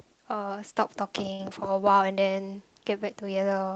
uh stop talking for a while and then get back together or